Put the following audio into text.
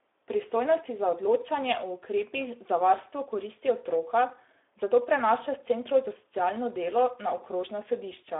Pristojnosti za odločanje o ukrepih za varstvo koristi otroka zato prenaša s centrov za socialno delo na okrožna sodišča.